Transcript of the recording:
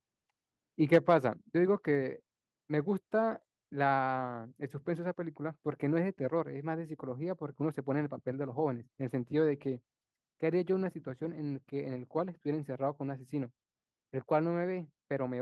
¿Y qué pasa? Yo digo que me gusta la, el suspenso de esa película porque no es de terror, es más de psicología porque uno se pone en el papel de los jóvenes, en el sentido de que, ¿qué haría yo en una situación en el que, en el cual estuviera encerrado con un asesino, el cual no me ve, pero me